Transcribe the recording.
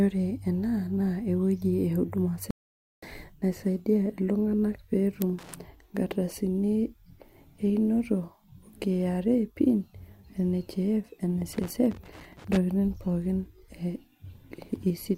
Ore ena naa ewoji e huduma naisaidia ltunganak peetum nkardasini einoto kra pin, nhif, nssf ntokitin pookin te e